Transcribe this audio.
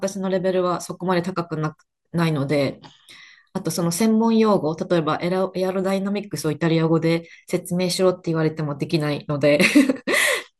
私のレベルはそこまで高くなく、ないので、あとその専門用語、例えばエラ、エアロダイナミックスをイタリア語で説明しろって言われてもできないので、